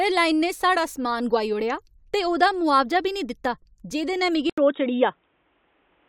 Airline ने साढ़ा सम्मान गोआई ओड़ेआ ते ओह्दा मुआवजा बी निं दित्ता जेह्‌दे नै मिगी रोह् चढ़ी 'आ।